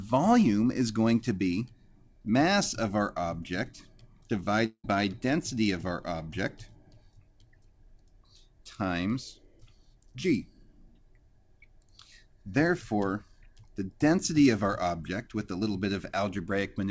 volume is going to be mass of our object divided by density of our object times g. Therefore, the density of our object with a little bit of algebraic